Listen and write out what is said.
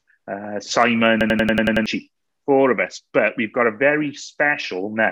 uh, Simon, Richie four of us. But we've got a very special now